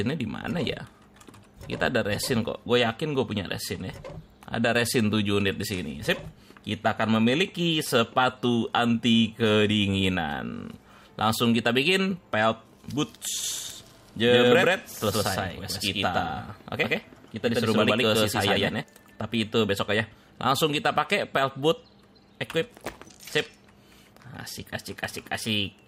di mana ya? Kita ada resin kok. Gue yakin gue punya resin ya. Ada resin 7 unit di sini. Sip. Kita akan memiliki sepatu anti kedinginan. Langsung kita bikin pelt boots. Jebret, selesai quest kita. Oke, kita disuruh balik ke si Sayan ya. Tapi itu besok aja. Langsung kita pakai pelt boot equip. Sip. Asik, asik, asik, asik.